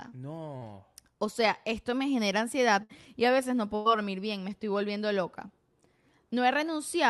No. O sea, esto me genera ansiedad y a veces no puedo dormir bien, me estoy volviendo loca. No he renunciado